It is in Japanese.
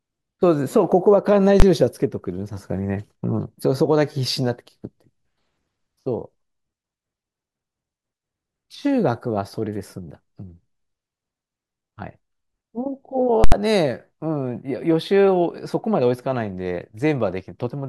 そうです、そう、ここは館内住所はつけとくるさすがにね。うん。そう、そこだけ必死になって聞くっていう。そう。中学はそれで済んだ。うん。はい。高校はね、うん、いや予習をそこまで追いつかないんで、全部はでき、とても